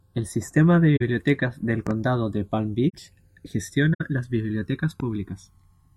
El Sistema de Bibliotecas del Condado de Palm Beach gestiona las bibliotecas públicas.